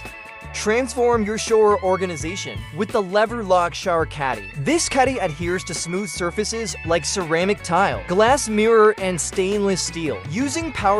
Transform your shower organization with the Leverloc Shower Caddy. This caddy adheres to smooth surfaces like ceramic tile, glass mirror, and stainless steel. Using powerful